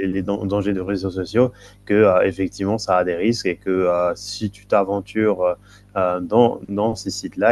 les, les dan- dangers des réseaux sociaux, que euh, effectivement, ça a des risques et que euh, si tu t'aventures euh, euh, dans, dans ces sites-là,